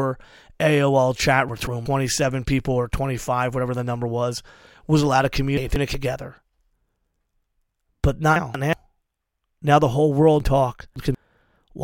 AOL chat room where 27 people or 25, whatever the number was, was allowed to communicate together. But not now. Now the whole world can talk while